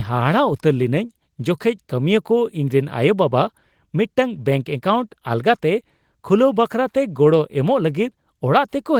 ᱦᱟᱦᱟᱲᱟᱜ ᱩᱛᱟᱹᱨ ᱞᱤᱱᱟᱹᱧ ᱡᱚᱠᱷᱮᱡ ᱠᱟᱹᱢᱤᱭᱟᱹ ᱠᱚ ᱤᱧᱨᱮᱱ ᱟᱭᱳᱼᱵᱟᱵᱟ ᱢᱤᱫᱴᱟᱝ ᱵᱮᱝᱠ ᱮᱠᱟᱣᱩᱱᱴ ᱟᱞᱜᱟᱛᱮ ᱠᱷᱩᱞᱟᱹᱣ ᱵᱟᱠᱷᱨᱟᱛᱮ ᱜᱚᱲᱚ ᱮᱢᱚᱜ ᱞᱟᱹᱜᱤᱫ ᱚᱲᱟᱜ ᱛᱮᱠᱚ